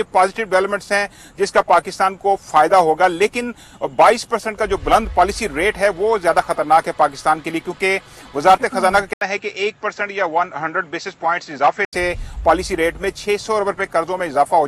positive developments हैं जिसका पाकिस्तान को फायदा होगा लेकिन 22 परसेंट का जो बुलंद पॉलिसी रेट है वो ज्यादा खतरनाक है पाकिस्तान के लिए क्योंकि वजारत खजाना का कहना है कि एक या वन बेसिस पॉइंट्स इजाफे से पॉलिसी रेट में छह सौ अरब रुपये कर्जों में इजाफा हो